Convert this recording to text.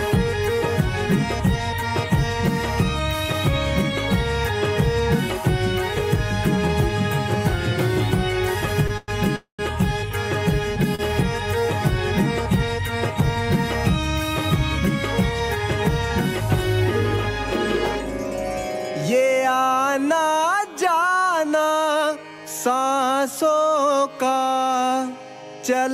सांसों का चला